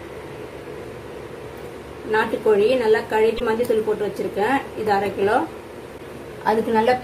நாட்டுக்கோழி நல்லா கழுகி மஞ்சத்தூள் போட்டு வச்சுருக்கேன் இது அரை கிலோ அதுக்கு நல்லா